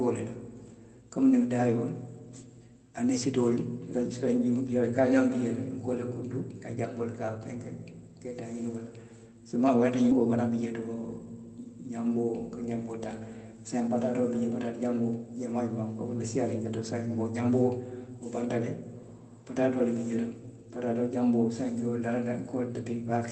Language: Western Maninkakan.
wolu menta domondiŋ. komi nebedaayoolu. aniŋ sitoolu. sitajuu, sita juu kaaňaŋolu bi jee le ;nka wolu le kuntu ka a jahasee, ka a bondi, ka a fenke ka ike ňoŋ baala teŋ. samaa, fenkoo fanaŋ bi jee to ňanboo. nka ňanboo taa. saayiŋ pataatoo bi jee. jamaa jamaa, i be siiyaariŋ jee to saayiŋ wo janboo. Wo banta le. Pataatoo le bi jee to. pataati janboo saayiŋ nka wo le taa, nka wo le tabi